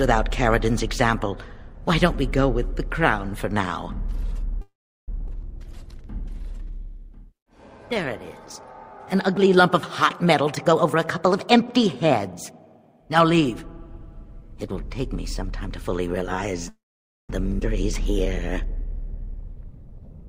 without Caridin's example. Why don't we go with the crown for now? There it is. An ugly lump of hot metal to go over a couple of empty heads. Now leave. It will take me some time to fully realize the mysteries here.